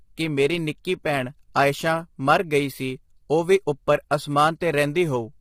ਕਿ ਮੇਰੀ ਨਿੱਕੀ ਭੈਣ ਆਇਸ਼ਾਂ ਮਰ ਗਈ ਸੀ ਉਹ ਵੀ ਉਪਰ ਅਸਮਾਨ ਤੇ ਰਹਿੰਦੀ ਹੋਊ.